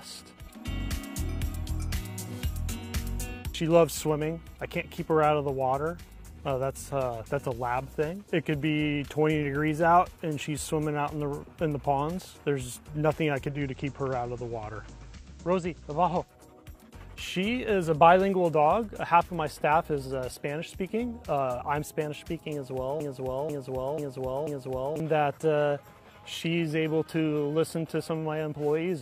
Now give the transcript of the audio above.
She loves swimming. I can't keep her out of the water. Uh, that's uh, that's a lab thing. It could be 20 degrees out and she's swimming out in the in the ponds. There's nothing I can do to keep her out of the water. Rosie Navajo. She is a bilingual dog. Half of my staff is uh, Spanish speaking. Uh, I'm Spanish speaking as well. that uh, she's able to listen to some of my employees